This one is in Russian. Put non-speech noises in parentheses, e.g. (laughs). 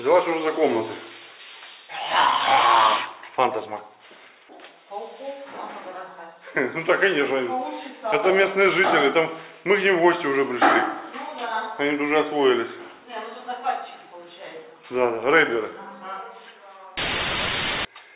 Взялась уже за комнаты. Фантазма. (laughs) Ну да, конечно. Это местные жители. Там мы к ним в гости уже пришли. Ну да. Они уже освоились. Не, ну тут захватчики получается. Да, да, рейдеры.